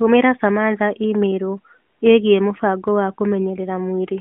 Tũmĩra Samantha i-mīrū ĩgiĩ mũbango wa kũmenyerera mwĩrĩ